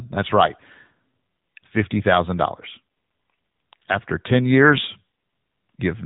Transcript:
that's right, $50,000. After 10 years, you've